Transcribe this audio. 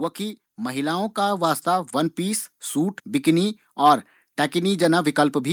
वखी महिलाओं का वास्ता वनपीस, सूट, बिकनी और पैकनी जना विकल्प